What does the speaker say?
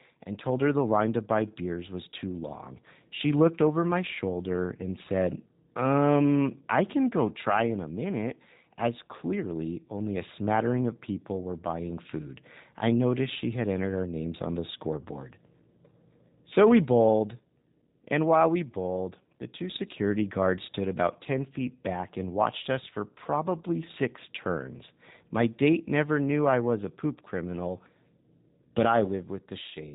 and told her the line to buy beers was too long. She looked over my shoulder and said, Um, I can go try in a minute as clearly only a smattering of people were buying food. I noticed she had entered our names on the scoreboard. So we bowled, and while we bowled, the two security guards stood about 10 feet back and watched us for probably six turns. My date never knew I was a poop criminal, but I live with the shame.